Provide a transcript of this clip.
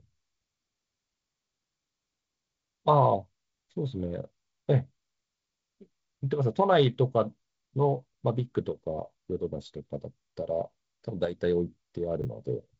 ああ、そうですね。え、見てください。都内とかの、まあ、ビッグとか、ヨドバシとかだったら、多分大体置いてあるので、